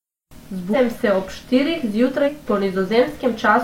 Zbudila sem se ob štirih zjutraj po nizozemskem času,